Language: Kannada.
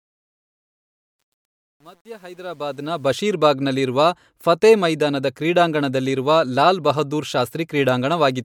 ಯ ಹಿಂದಿನ ಮೈದಾನವು ಮಧ್ಯ ಹೈದರಾಬಾದ್ನ ಬಶೀರ್ಬಾಗ್ನಲ್ಲಿರುವ ಫತೇ ಮೈದಾನದ ಕ್ರೀಡಾಂಗಣದಲ್ಲಿರುವ ಲಾಲ್ ಬಹದ್ದೂರ್ ಶಾಸ್ತ್ರಿ ಕ್ರೀಡಾಂಗಣವಾಗಿತ್ತು.